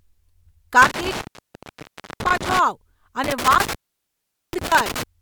આવ અને